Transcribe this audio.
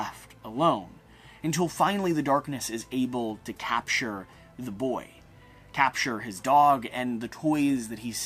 left alone until finally the darkness is able to capture the boy, capture his dog, and the toys that he's